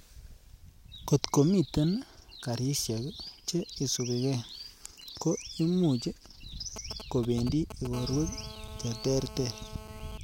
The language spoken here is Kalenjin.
Kot komiten garishek ii che isupii gee ko imuch ii kobendii igorwek che terter,